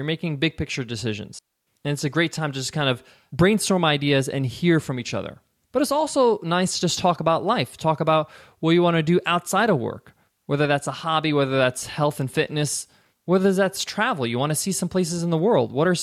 making big picture decisions. And it's a great time to just kind of brainstorm ideas and hear from each other. But it's also nice to just talk about life, talk about what you want to do outside of work, whether that's a hobby, whether that's health and fitness, whether that's travel. You want to see some places in the world. What are